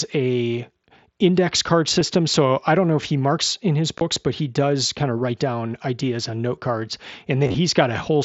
a index card system. So I don't know if he marks in his books, but he does kind of write down ideas on note cards. And then he's got a whole